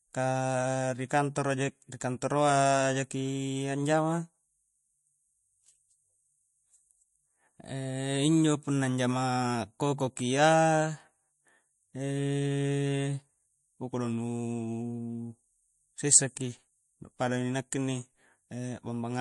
Ka ri kantoro-ri kantoroa jaki anjama, injo punna anjama koko ki iya ukkodong nu sessa ki, appada mi nakke inni a'bambang